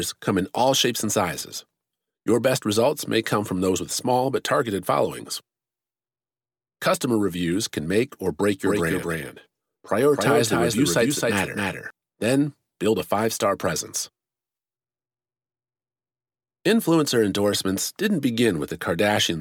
come in all shapes and sizes. Your best results may come from those with small but targeted followings. Customer reviews can make or break your brand. Prioritize the review sites that matter, then build a five star presence. Influencer endorsements didn't begin with the Kardashians'